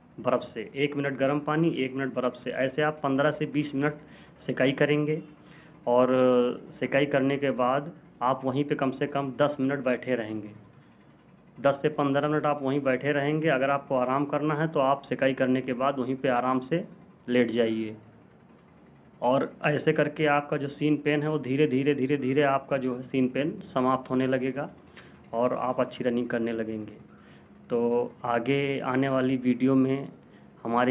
बर्फ़ से एक मिनट गर्म पानी एक मिनट बर्फ़ से ऐसे आप पंद्रह से बीस मिनट सिकाई करेंगे और सिकाई करने के बाद आप वहीं पे कम से कम दस मिनट बैठे रहेंगे दस से पंद्रह मिनट आप वहीं बैठे रहेंगे अगर आपको आराम करना है तो आप सिकाई करने के बाद वहीं पे आराम से लेट जाइए और ऐसे करके आपका जो सीन पेन है वो धीरे धीरे धीरे धीरे आपका जो है सीन पेन समाप्त होने लगेगा और आप अच्छी रनिंग करने लगेंगे तो आगे आने वाली वीडियो में हमारे